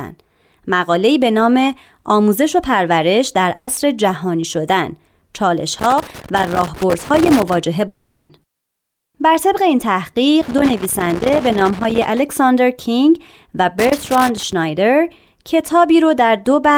مقاله‌ای به نام آموزش و پرورش در عصر جهانی شدن، چالشها و راهبردهای مواجهه بر طبق این تحقیق دو نویسنده به نامهای الکساندر کینگ و برتراند شنایدر کتابی رو در دو